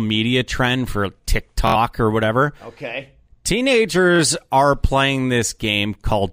media trend for TikTok or whatever. Okay. Teenagers are playing this game called